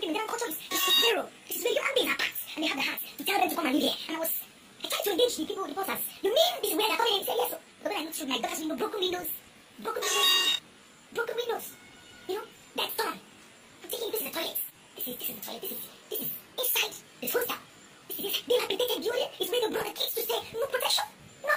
There are culture is zero. Bokuminos. Bokuminos. Bokuminos. You know, that's all. I'm taking this is the toilet. This is, this is the toilet. This is, this is inside this hotel. This is, they are pretending Julia is with the brother kids to say no protection.